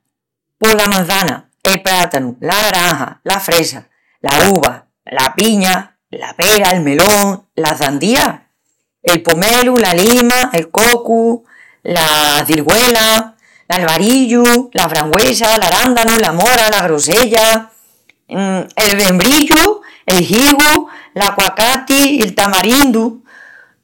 Pos la mançana, el prátanu, la naranja, la fresa, la uva, la piña, la pera, el melón, la çandía, el pomelu, la lima, el cocu, la cirgüela, l'alvarillu, la frangüesa, l'arandanu, la mora, la grosella, el brembillu, el higu, l'aguacati, el tamarindu,... bu,